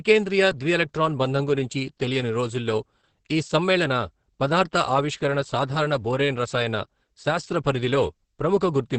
త్రికేంద్రియ ద్విఎలక్ట్రాన్ బంధం గురించి తెలియని రోజుల్లో ఈ సమ్మేళన పదార్థ ఆవిష్కరణ సాధారణ బొరేన్ రసాయన శాస్త్రపరిధిలో ప్రముఖ గుర్తింపు